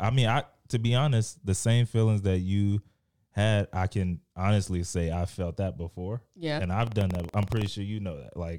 I, mean, I to be honest, the same feelings that you had, I can honestly say I felt that before. Yeah, and I've done that. I'm pretty sure you know that. Like,